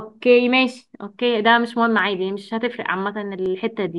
اوكي ماشي اوكي ده مش مهم عادي مش هتفرق عامة الحتة دي